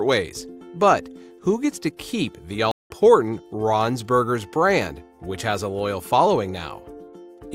ways. But who gets to keep the all important Ron's Burgers brand, which has a loyal following now?